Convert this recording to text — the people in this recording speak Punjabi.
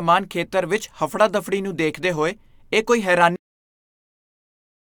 ਸਮਾਨ ਖੇਤਰ ਵਿੱਚ ਹਫੜਾ ਦਫੜੀ ਨੂੰ ਦੇਖਦੇ ਹੋਏ, ਇਹ ਕੋਈ ਹੈਰਾਨੀ ਏਅਰਲਾਈਨ